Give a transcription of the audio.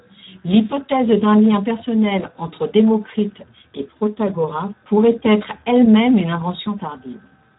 L'hypothèse d'un lien personnel entre Démocrite et Protagoras pourrait être elle-même une invention tardive.